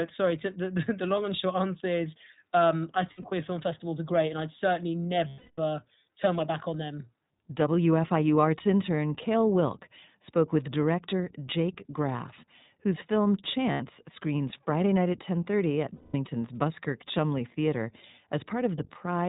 sorry to, the, the, the long and short answer is um, i think queer film festivals are great and i'd certainly never ever turn my back on them wfiu arts intern Kale wilk spoke with director jake graff whose film Chance screens Friday night at 10:30 at Bloomington's Buskirk Chumley Theater as part of the Pride